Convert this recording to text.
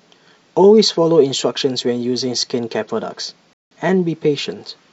always follow instructions when using skincare products and be patient